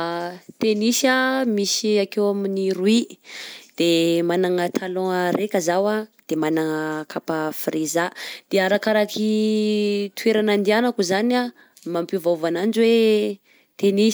a: tenisy a, misy akeo amin'ny roy, de managna talon araika ao a, de manana kapa freza, de arakaraky toerana andianako zany no mampiovaova agnanjy oe tenisy